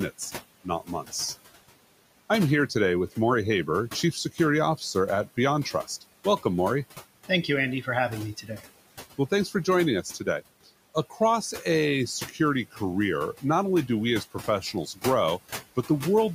minutes, not months. I'm here today with Morey Haber, Chief Security Officer at Beyond Trust. Welcome, Morey. Thank you, Andy, for having me today. Well, thanks for joining us today. Across a security career, not only do we as professionals grow, but the world